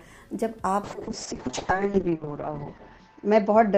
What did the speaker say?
जब आपको उससे कुछ अर्न भी हो रहा हो मैं बहुत